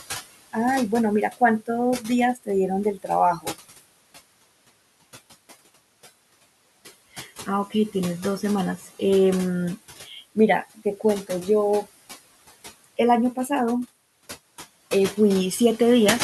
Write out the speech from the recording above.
Ay, bueno, mira, ¿cuántos días te dieron del trabajo? Ah, ok, tienes dos semanas. Em, mira, te cuento, yo el año pasado eh, fui siete días,